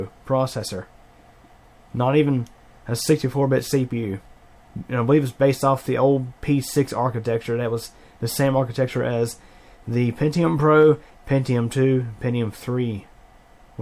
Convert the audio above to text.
processor. Not even a 64-bit CPU. And I believe it's based off the old P6 architecture that was the same architecture as the Pentium Pro Pentium 2, Pentium 3 were